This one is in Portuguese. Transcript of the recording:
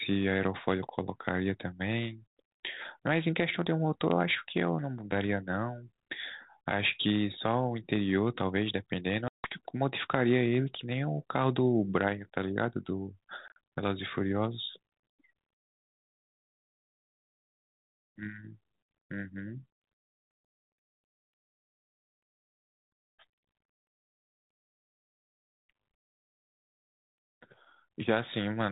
aerofólio, eu colocaria também. Mas em questão de um motor, eu acho que eu não mudaria, não. Acho que só o interior, talvez, dependendo. Eu que modificaria ele que nem o carro do Brian, tá ligado? Do Velozes e Furiosos. Hum, uhum. Já assim, mano,